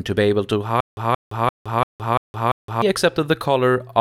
to be able to hide he accepted the color